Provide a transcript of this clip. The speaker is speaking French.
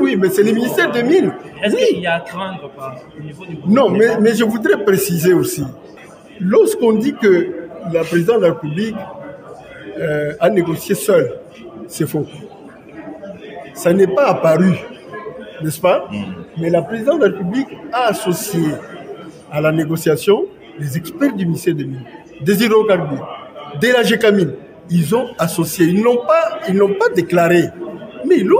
oui, mais c'est le ministère de l'État. Est-ce qu'il y a à craindre au niveau du Non, mais, mais je voudrais préciser aussi, lorsqu'on dit que la présidente de la République euh, a négocié seule, c'est faux. Ça n'est pas apparu, n'est-ce pas hmm. Mais la présidente de la République a associé à la négociation les experts du ministère des Mines, des hydrocarbures, de la GECAMINE. Ils ont associé, ils n'ont pas, ils n'ont pas déclaré, mais ils ont,